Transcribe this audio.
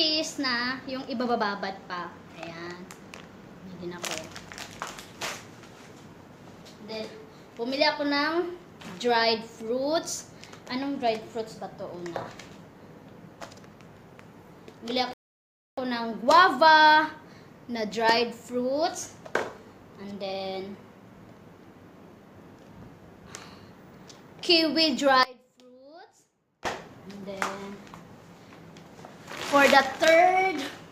chickpeas na yung ibabababad pa. Ayan. Bumili din ako. Then, bumili ako ng dried fruits. Anong dried fruits ba to una? Bumili ako ng guava na dried fruits and then kiwi dried fruits and then for the third